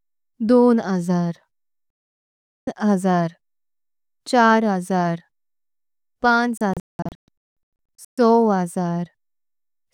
दोन हजार, हजार, चार हजार। पाच हजार, सहा हजार,